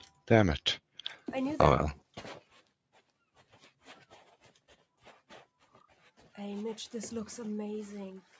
Damn it. I knew oh, that. Oh well. This looks amazing.